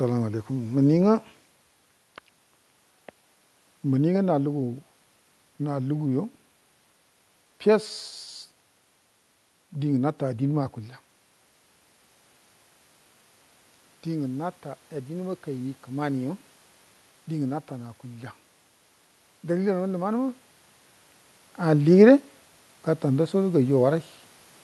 assalamu alaikum muninga muninga na lugu na lugugo fess dingə nata aduma akulya dingə nata aduma kaini kəamaniyo dingə natanə akulya darəgerə ləmanma ali gəre gata ndasodo gajuwa warai